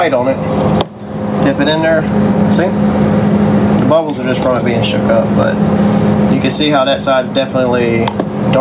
white on it, dip it in there. See? The bubbles are just probably being shook up, but you can see how that side's definitely